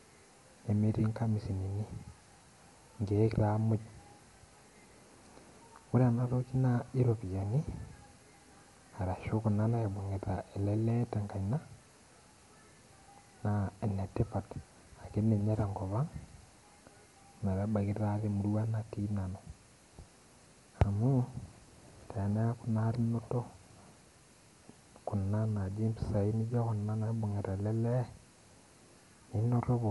nemetii nkamisinini. Nkeek taa moj. Ore enatoki naji ropiyiani, arashu kuna naibung'ita ele lee tenkaina, naa inetipat akeninye tenkop ang metabaiki taa temurua natii nanu. Amu, teneeku nati inoto kuna naji mpisai nijo kuna naibung'ita ele lee, ninoto